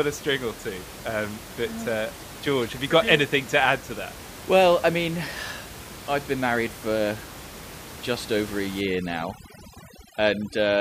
a string or two. Um, but oh, uh, George, have you got anything to add to that? Well, I mean, I've been married for just over a year now, and uh,